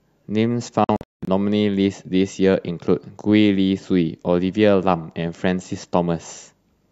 names found in the nominees' list this year include Gwee Li Sui Olivia Lum and Francis Thomas